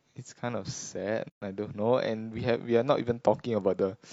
is kind of sad I don't know and we have we are not even talking about the